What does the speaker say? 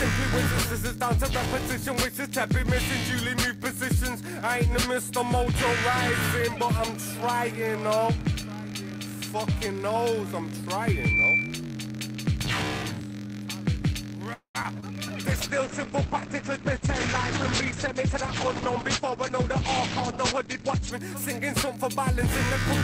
Simply witnesses is down to repetition, which is tapping missing duly new positions. I ain't the Mr. Mojo rising, but I'm trying, oh fucking knows I'm trying, though. Rap. This still simple, practically pretend life and resend me to that unknown before I know the arc the hooded watchman singing something for balance in the cookie